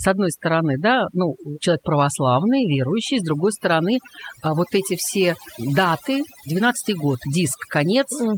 с одной стороны, да, ну, человек православный, верующий, с другой стороны, а вот эти все даты, 12-й год, диск, конец, угу,